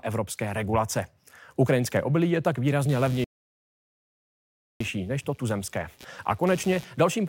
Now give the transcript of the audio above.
evropské regulace. Ukrajinské obilí je tak výrazně levnější než to tuzemské. A konečně dalším